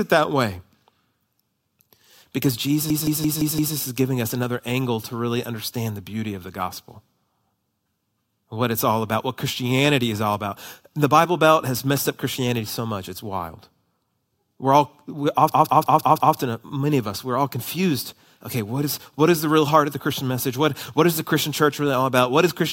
it that way? Because Jesus is giving us another angle to really understand the beauty of the gospel what it's all about, what Christianity is all about. The Bible Belt has messed up Christianity so much, it's wild. We're all, we're often, uh, many of us, we're all confused. Okay, what is, what is the real heart of the Christian message? What, what is the Christian church really all about? What is Christianity